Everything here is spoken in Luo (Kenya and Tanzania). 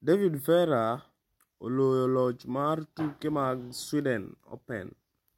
David Ferrer oloyo loch mar tuke mag Sweden Open